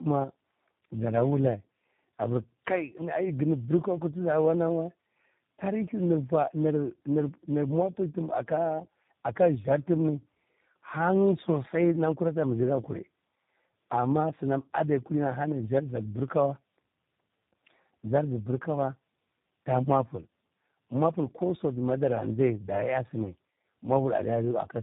kuma ɗzaɗa wulae apr ini kai ini ai gni brku tdza wana war tarihinr vwa nr-nr-nr mwapul aka ɗzar tmni han sosai nam kura mbzi ka kurai ɑ’ama snam adai kulini ahani ɗzar za brkawa ɗzar zbrkawa ta mwapul mwapul ko santu ma ɗaran zai ɗara zya sni mwapul a ɗiya nz aka